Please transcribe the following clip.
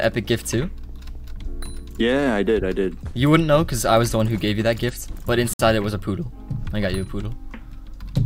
epic gift too. Yeah, I did. I did. You wouldn't know because I was the one who gave you that gift, but inside it was a poodle. I got you a poodle.